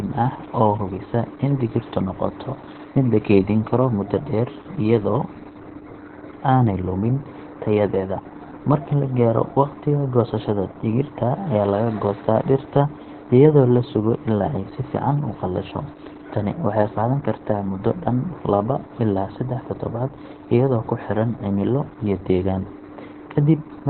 ah oo hubisa in digirtu noqoto mid la keydin karo muddo dheer iyadoo aanay lumin tayadeeda. Marka la gaaro waqtiga goosashada, digirta ayaa laga goostaa dhirta iyadoo la sugo illaa ay si fiican u qalasho. Tani waxay qaadan kartaa muddo dhan laba illaa saddex toddobaad iyadoo ku xiran cimilo iyo deegaan. Kadib